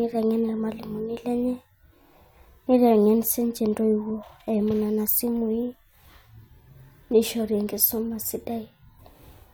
neitengen ilmalimu lenye neitengen sininche ntoiwuo eimu nena simui, neishori enkisuma sidai